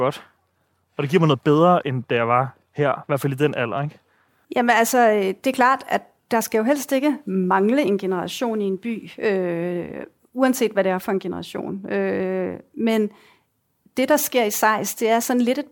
godt. Og det giver mig noget bedre, end da jeg var her, i hvert fald i den alder, ikke? Jamen altså, øh, det er klart, at der skal jo helst ikke mangle en generation i en by, øh, uanset hvad det er for en generation. Øh, men det, der sker i Sejs, det er sådan lidt et